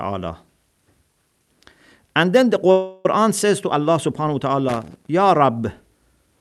ta'ala and then the Quran says to Allah subhanahu wa ta'ala Ya Rabb